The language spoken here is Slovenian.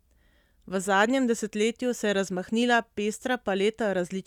V zadnjem desetletju se je razmahnila pestra paleta različnih